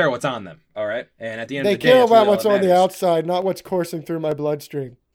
care what's on them. All right. And at the end, they of the care about really what's on the outside, not what's coursing through my bloodstream.